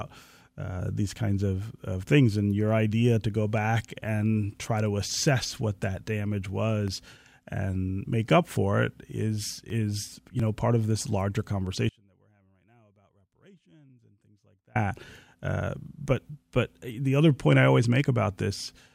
uh, these kinds of, of things and your idea to go back and try to assess what that damage was and make up for it is is you know part of this larger conversation that. Uh, but but the other point I always make about this